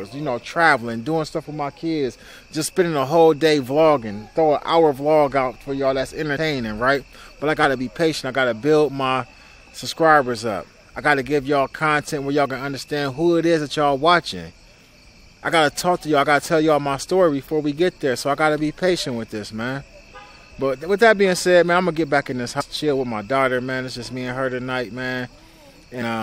you know, traveling, doing stuff with my kids, just spending a whole day vlogging, throw an hour vlog out for y'all that's entertaining, right? But I gotta be patient, I gotta build my subscribers up. I gotta give y'all content where y'all can understand who it is that y'all watching. I gotta talk to you. all I gotta tell y'all my story before we get there. So I gotta be patient with this, man. But with that being said, man, I'm gonna get back in this house, chill with my daughter, man. It's just me and her tonight, man. And